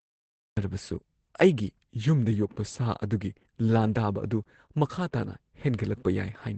ꯑꯩꯈꯣꯏꯅ ꯍꯣꯠꯅꯔꯕꯁꯨ, ꯑꯩꯒꯤ ꯌꯨꯝꯗ ꯌꯣꯛꯄ ꯁꯥ ꯑꯗꯨꯒꯤ ꯂꯥꯟꯗꯥꯕ ꯑꯗꯨ ꯃꯈꯥ ꯇꯥꯅ ꯍꯦꯟꯒꯠꯂꯛꯄ ꯌꯥꯏ ꯍꯥꯏꯅ